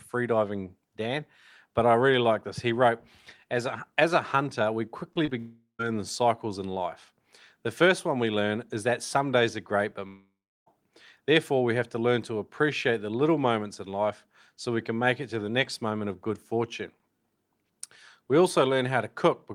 Freediving Dan, but I really like this. He wrote, "As a, as a hunter, we quickly begin learn the cycles in life. The first one we learn is that some days are great, but Therefore, we have to learn to appreciate the little moments in life so we can make it to the next moment of good fortune." We also learn how to cook